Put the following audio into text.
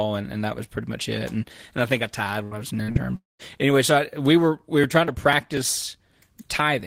and, and that was pretty much it. And and I think I tithe when I was an intern. anyway, so I, we were we were trying to practice tithing. You